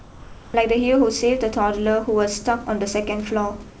like the hero who saved a toddler who was stuck on the second floor